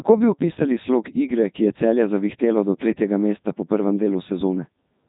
Kako bi opisali slog igre, ki je Celje zavihtelo do tretjega mesta po prvem delu sezone?